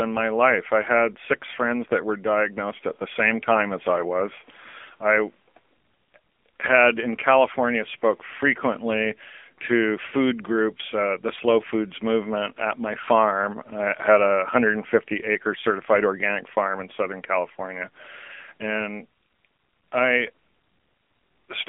in my life. I had six friends that were diagnosed at the same time as I was. I had in California spoke frequently to food groups, uh, the slow foods movement at my farm. I had a 150 acre certified organic farm in Southern California. And I